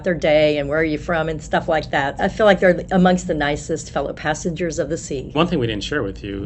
their day and where are you from and stuff like that. I feel like they're amongst the nicest fellow passengers of the sea. One thing we didn't share with you